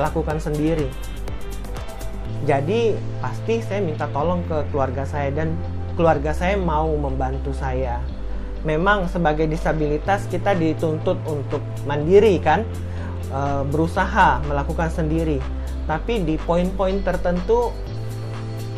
lakukan sendiri jadi pasti saya minta tolong ke keluarga saya dan keluarga saya mau membantu saya. Memang sebagai disabilitas kita dituntut untuk mandiri kan, e, berusaha melakukan sendiri. Tapi di poin-poin tertentu